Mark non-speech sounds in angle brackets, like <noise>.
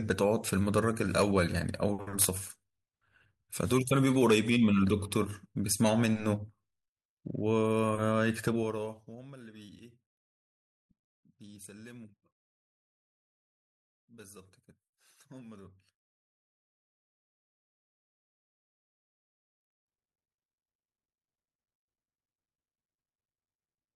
بتقعد في المدرج الاول يعني اول صف فدول كانوا بيبقوا قريبين من الدكتور بيسمعوا منه ويكتبوا وراه وهم اللي بي ايه بيسلموا بالظبط كده <laughs> هم دول